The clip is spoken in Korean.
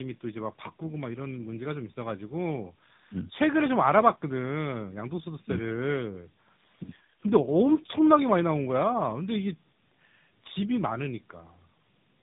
또 이제 막 바꾸고 막 이런 문제가 좀 있어가지고 음. 최근에 좀 알아봤거든 양도소득세를 음. 근데 엄청나게 많이 나온 거야 근데 이게 집이 많으니까